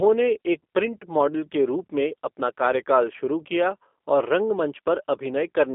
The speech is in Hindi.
उन्होंने एक प्रिंट मॉडल के रूप में अपना कार्यकाल शुरू किया और रंगमंच पर अभिनय करने